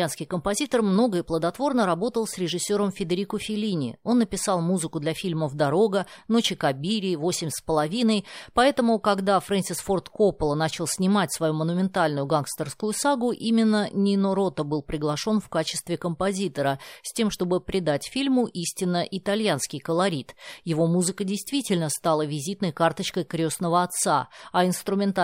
композитор много и плодотворно работал с режиссером Федерико Феллини. Он написал музыку для фильмов «Дорога», «Ночи Кабири», «Восемь с половиной», поэтому, когда Фрэнсис Форд Коппола начал снимать свою монументальную гангстерскую сагу, именно Нино Рота был приглашен в качестве композитора, с тем, чтобы придать фильму истинно итальянский колорит. Его музыка действительно стала визитной карточкой крестного отца, а инструментальная